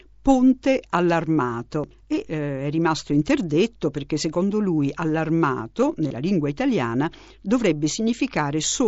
ponte all'armato e eh, è rimasto interdetto perché secondo lui all'armato, nella lingua italiana, dovrebbe significare